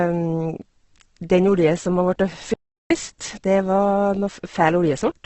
den olje som har vorte fylt sist, det var noe f feil oljesort.